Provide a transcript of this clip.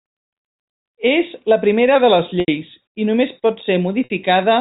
És la primera de les lleis, i només pot ser modificada